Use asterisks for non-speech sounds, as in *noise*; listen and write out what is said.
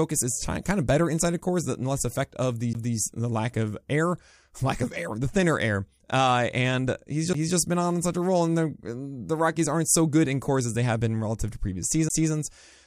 focus is t- kind of better inside of Coors, the less effect of these the lack of air, *laughs* lack of air, the thinner air uh, and he's just been on such a roll, and the, the Rockies aren't so good in Coors as they have been relative to previous seasons.